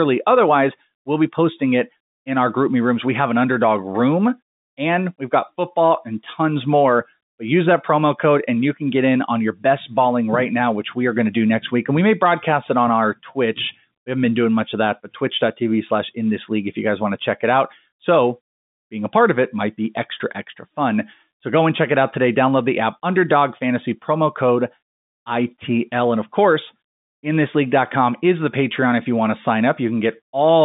early. Otherwise, We'll be posting it in our GroupMe rooms. We have an underdog room and we've got football and tons more. But use that promo code and you can get in on your best balling right now, which we are going to do next week. And we may broadcast it on our Twitch. We haven't been doing much of that, but twitch.tv slash in this league if you guys want to check it out. So being a part of it might be extra, extra fun. So go and check it out today. Download the app Underdog Fantasy promo code ITL. And of course, league.com is the Patreon if you want to sign up. You can get all